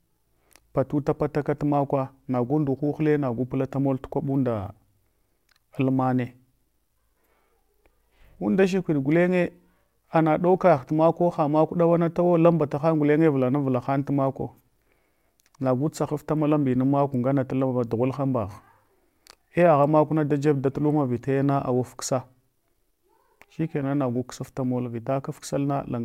rahita patakal makwa nagu nduhuhule nagu pulatamol kwabunda, almane unda sha kwiɗ gulenye, ana ɗaukagh tu makwo, ha maku ɗawantawo lambataham gulenye vulana vulahan tu maku. Nagu tsahafta lambinma maku ngane tlava dughalhambagh, ei agha ma kuna da jeb dat luma vitayana awuf ksa, shikena nagu ksufta mof, vita kafsalna